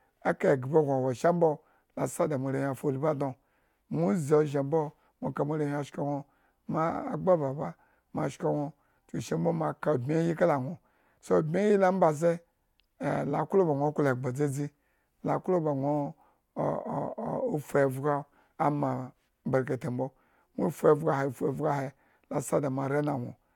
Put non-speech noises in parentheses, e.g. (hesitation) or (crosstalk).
eka eghba gno sha mboo la sa da moarewhi a fulbi ada nwo, nwozi ozhen mbo nwo ka moarewhi ashko nwo, maa agba baba. ma shko nwo ehuku eshi mbo mo ka obmyeyi kala nwo, so, obyeyi lo ambaze eh la kloba nwo klo egba dzadzi, la klo ba nwo (hesitation) ufu evgo ama berkete mbo fu evgo ahe fu avgo ahe, la sa da moarewhi arena nwo